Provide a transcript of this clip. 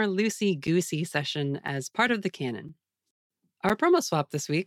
loosey goosey session as part of the canon. Our promo swap this week